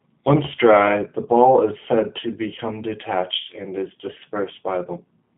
Once dry, the ball is said to become detached and is dispersed by